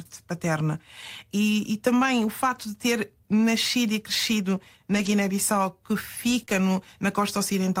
paterna. E, e também o fato de ter nascido e crescido na Guiné-Bissau, que fica no, na costa ocidental